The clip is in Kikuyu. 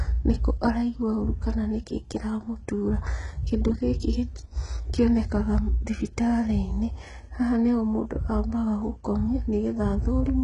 nĩkũ araigwa ũru kana nĩkĩĩ kĩramũtuura, kĩndũ gĩkĩ kĩonekaga thibitarĩ-inĩ, haha nĩho mũndũ ambaga gũkomio nĩgetha athũrimwo